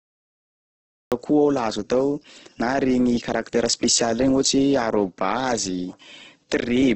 koa ao laha azo atao na regny caractère spesialy regny ohatsy hoe arobase, tiret,